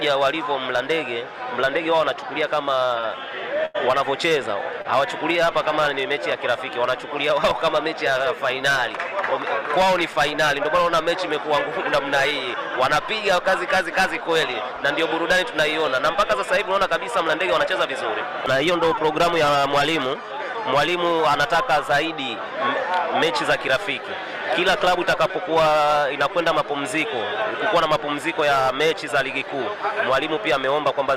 walivyo Mlandege, Mlandege wao wanachukulia kama wanavyocheza, hawachukulia hapa kama ni mechi ya kirafiki, wanachukulia wao kama mechi ya fainali kwao ni fainali. Ndio maana unaona mechi imekuwa ngumu namna hii, wanapiga kazi kazi kazi kweli, na ndio burudani tunaiona, na mpaka sasa hivi unaona kabisa Mlandege wanacheza vizuri, na hiyo ndio programu ya mwalimu. Mwalimu anataka zaidi mechi za kirafiki kila klabu itakapokuwa inakwenda mapumziko, kukuwa na mapumziko ya mechi za ligi kuu, mwalimu pia ameomba kwamba